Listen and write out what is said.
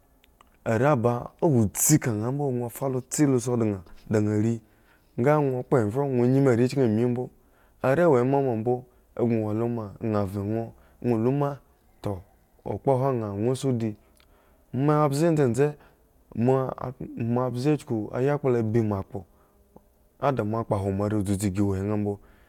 are ba awo tsi kanha mbo ŋwo fa la tsi osi dinka danha rii nga ŋwo kpo evhge ŋwo nyme rechki amimbo are woema ma mbo a boŋ wo loma nha vhe nwo luma toh akpolwo nha ŋwo si di moa mbze dzedze mod a moa mbze chuku ayakpla ebi moa kpo a dimo a kpohwo moare udzudzu gi huhwin nga mbo